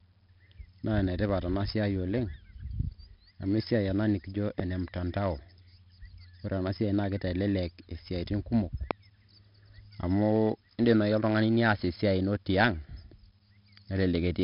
naa enetipat ena siai oleng' amu esiai ena nikijo ene mtandao ore ena siai naa kitelelek isiaitin kumok amu iindim naai oltung'ani nias esai ino tiang' nelelek etii